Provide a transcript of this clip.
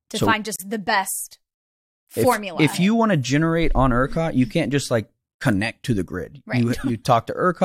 to So- find just the best formula. If you want to generate on ERCOT, you can't just like connect to the grid. You, Right. you talk to ERCOT,